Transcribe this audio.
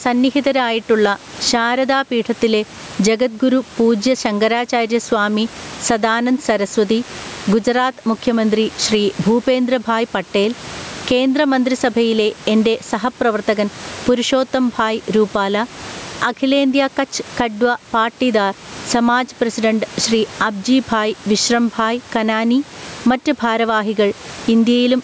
സന്നിഹിതരായിട്ടുള്ള ശാരദാപീഠത്തിലെ ജഗദ്ഗുരു പൂജ്യ ശങ്കരാചാര്യ സ്വാമി സദാനന്ദ് സരസ്വതി, ഗുജറാത്ത് മുഖ്യമന്ത്രി ശ്രീ ഭൂപേന്ദ്രഭായ് പട്ടേല്‍, കേന്ദ്ര മന്ത്രിസഭയിലെ എന്റെ സഹപ്രവർത്തകന്‍ പുരുഷോത്തം ഭായ് രൂപാല, അഖിലേന്ത്യ കച്ച് കഡ്വ പാട്ടിദാര്‍ സമാജ് പ്രസിഡന്റ് ശ്രീ അബ്ജി ഭായ് വിശ്രം ഭായ് കനാനി മറ്റ് ഭാരവാഹികള്‍ ഇന്ത്യയിലും